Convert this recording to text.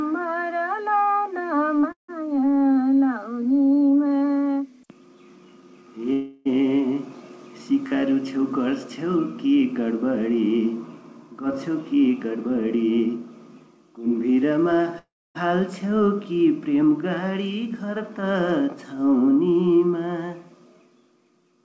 number लाउन गर्छौ गर्छौ कि गडबडी गर्छौ कि गडबडी कुम्भिरमा हाल्छौ कि प्रेम गाडी घर त छाउनीमा हाम्रो